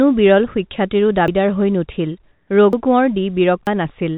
বিৰল সুখ্যাতিৰো দাবীদাৰ হৈ নুঠিল ৰঘু কোঁৱৰ দি বিৰক্ত হোৱা নাছিল